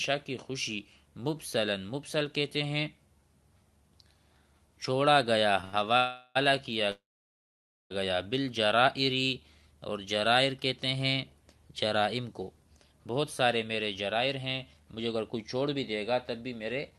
کی خوشی مبصلاً مبسل کہتے ہیں چھوڑا گیا حوالہ کیا گیا بل جرائری اور جرائر کہتے ہیں جرائم کو بہت سارے میرے جرائر ہیں مجھے اگر کوئی چھوڑ بھی دے گا تب بھی میرے